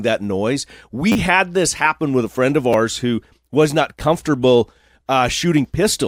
that noise. We had this happen with a friend of ours who was not comfortable uh, shooting pistols.